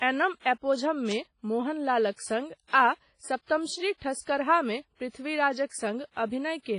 एन्नम एपोझममे मोहनलालक सङ्ग आ सप्तमश्री ठस्करहामे पृथ्वीराजक सङ्ग अभिनय